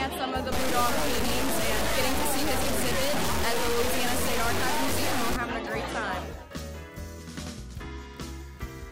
at some of the Blue Dog paintings and getting to see his exhibit at the Louisiana State Archive Museum and we're having a great time.